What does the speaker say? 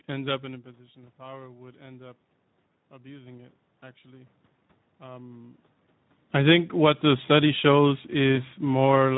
ends up in a position of power would end up abusing it, actually. Um, I think what the study shows is more